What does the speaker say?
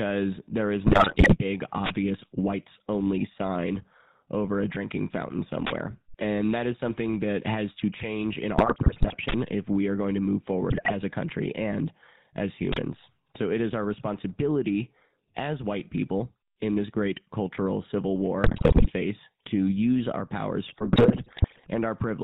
because there is not a big, obvious whites only sign over a drinking fountain somewhere. And that is something that has to change in our perception if we are going to move forward as a country and as humans. So it is our responsibility as white people in this great cultural civil war that we face to use our powers for good and our privilege